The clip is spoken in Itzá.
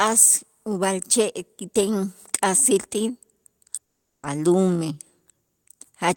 k'as ub'a'alche' kiten k'asil ti b'alumej jach